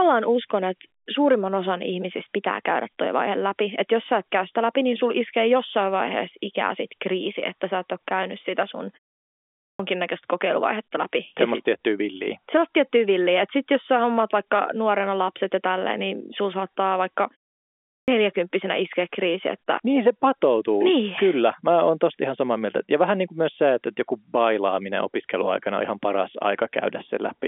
tavallaan uskon, että suurimman osan ihmisistä pitää käydä tuo vaihe läpi. Että jos sä et käy sitä läpi, niin sul iskee jossain vaiheessa ikää sit kriisi, että sä et ole käynyt sitä sun jonkinnäköistä kokeiluvaihetta läpi. Sellaista tiettyä villiä. Sellaista tiettyä villiä. Että sitten jos sä hommat vaikka nuorena lapset ja tälleen, niin sul saattaa vaikka neljäkymppisenä iskeä kriisi. Että... Niin se patoutuu, niin. kyllä. Mä oon tosta ihan samaa mieltä. Ja vähän niin kuin myös se, että joku bailaaminen opiskeluaikana on ihan paras aika käydä se läpi.